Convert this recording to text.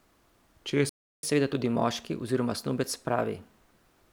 Če je seveda tudi moški oziroma snubec pravi.